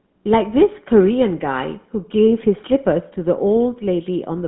like this Korean guy who gave his slippers to the old lady on the